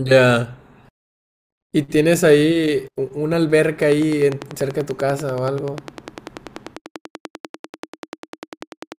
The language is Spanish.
ya. ¿Y tienes ahí u- una alberca ahí en- cerca de tu casa o algo?